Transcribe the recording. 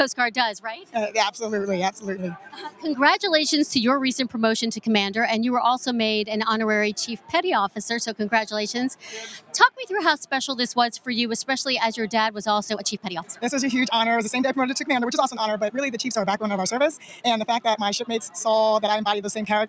Coast Guard does, right? Uh, absolutely, absolutely. Uh, congratulations to your recent promotion to commander, and you were also made an honorary chief petty officer, so congratulations. Talk me through how special this was for you, especially as your dad was also a chief petty officer. This is a huge honor. It was the same day I promoted to commander, which is also an honor, but really the chiefs are a backbone of our service, and the fact that my shipmates saw that I embodied those same characters